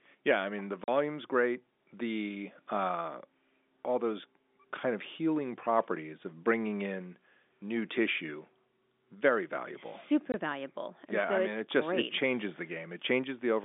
Yeah, I mean, the volume's great. The, uh, all those kind of healing properties of bringing in new tissue very valuable. Super valuable. And yeah, so I mean, it just great. it changes the game. It changes the